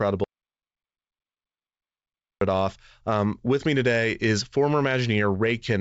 incredible. it off. Um, with me today is former Imagineer Ray